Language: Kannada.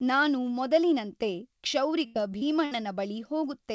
ನಾನು ಮೊದಲಿನಂತೆ, ಕ್ಷೌರಿಕ ಭೀಮಣ್ಣನ ಬಳಿ ಹೋಗುತ್ತೇನೆ.